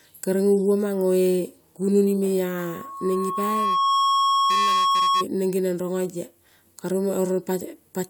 kere ngovo mangoe gunoni me aneng ngipaive kunanang kere neng geniong rong oia karu oro pati, pati